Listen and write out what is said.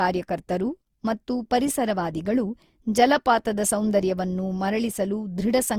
ಕಾರ್ಯಕರ್ತರು ಮತ್ತು ಪರಿಸರವಾದಿಗಳು ಜಲಪಾತದ ಸೌಂದರ್ಯವನ್ನು ಮರಳಿಸಲು ದೃಢ